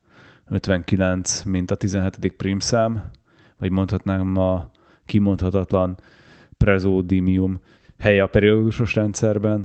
59, mint a 17. prímszám, vagy mondhatnám a kimondhatatlan prezódimium helye a periódusos rendszerben.